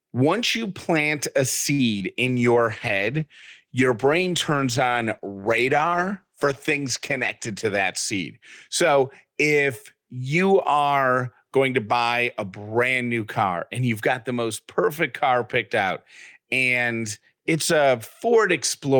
once you plant a seed in your head, your brain turns on radar for things connected to that seed. So if you are going to buy a brand new car and you've got the most perfect car picked out and it's a Ford Explorer